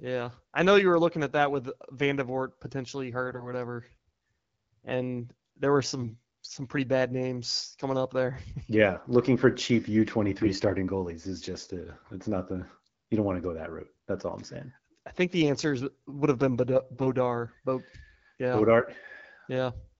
Yeah. I know you were looking at that with Vandevoordt potentially hurt or whatever. And there were some some pretty bad names coming up there. yeah, looking for cheap U23 starting goalies is just a, uh, it's not the you don't want to go that route. That's all I'm saying. I think the answers would have been Bodart. Bo, yeah. Bodart. Yeah.